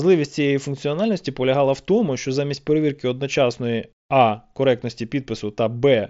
Вразливість цієї функціональності полягала в тому, що замість перевірки одночасної А коректності підпису та Б